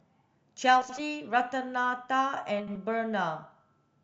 Chelsy Renata and Brenna